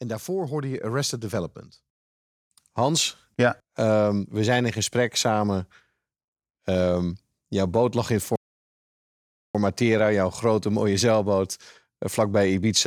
En daarvoor hoorde je Arrested Development. Hans, ja. Ehm, we zijn in gesprek samen. Ehm, jouw boot lag in Formatera, jouw grote mooie zeilboot eh, vlakbij Ibiza.